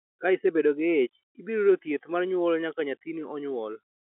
Ka isebedo gi ich, ibiro yudo thieth mar nyuol nyaka nyathini onyuol.